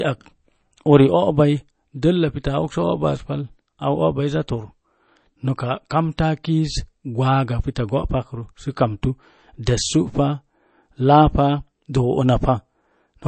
ri'ak uri o'bai dəlla pita aka zaa oks o'bai pal o'bai i záá to̱r no̱ka kamtàà kiiz ara pita go'pakrə des sú pa! Láápa do̱o̱ una pa.